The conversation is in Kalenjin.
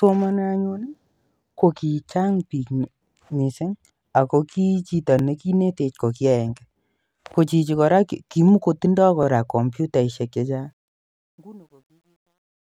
kiasomane anyun i, ko kichang' piik missing' ako ki chito ne kiinetech ko ki agenge. Ko chito ne kiinetech ko kimakotindai kora komyutaishek che chang'.Nguni ko kikichang' i,